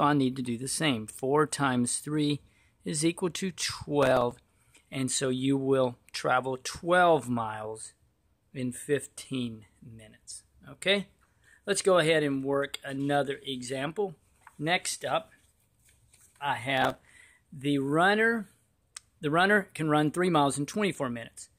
I need to do the same. 4 times 3 is equal to 12, and so you will travel 12 miles in 15 minutes. Okay? Let's go ahead and work another example. Next up, I have the runner. The runner can run 3 miles in 24 minutes.